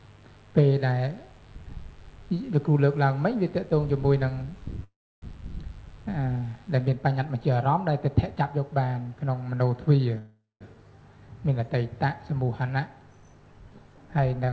ពេលដែលលោកគ្រូលើកឡើងមិញវាតកតងជាមួយនឹងអាដែលមានបញ្ញត្តិមជ្ឈអារម្មណ៍ដែលទិដ្ឋិចាប់យកបានក្នុងមโนទ្វាមានអតីតសមូហណៈហើយនឹ